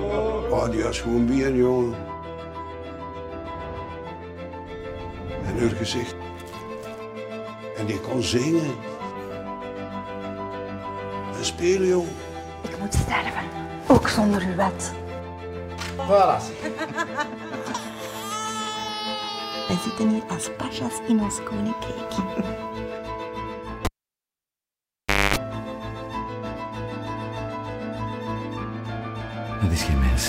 Oh, die was gewoon bier, jongen. En haar gezicht. En die kon zingen. En spelen, jongen. Ik moet sterven. Ook zonder uw wet. Voilà. We zitten hier als pasjas in ons koninkrijk. Dat is geen mens.